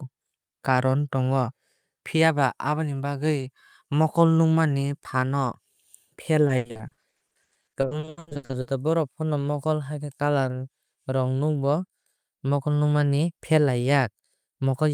karon tongo. Phiaba aboni bagwui mokol nukmani fano ferlai ya. Kwbangma juda juda borokfano mokol haikhai color rong nukbo mokol nukmani ferlaiya. Mokol